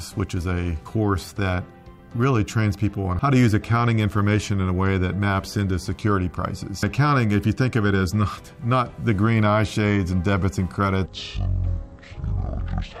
which is a course that really trains people on how to use accounting information in a way that maps into security prices. Accounting, if you think of it as not, not the green eye shades and debits and credits and you know just